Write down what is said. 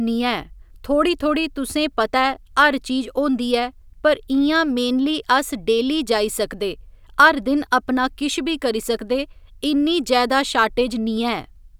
निं ऐ थोह्ड़ी थोह्ड़ी तुसें पता ऐ हर चीज होंदी ऐ पर इ'यां मेनली अस डेली जाई सकदे हर दिन अपना किश बी करी सकदे इन्नी जैदा शार्टेज निं है।